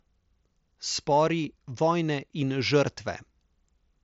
Spori, vojne in žrtve.